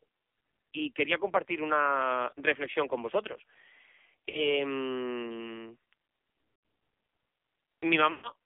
y quería compartir una reflexión con vosotros. Em, mi mamá